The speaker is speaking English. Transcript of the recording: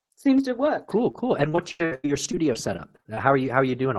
Seems to work. Cool, cool. And what's your uh, your studio setup? How are you how are you doing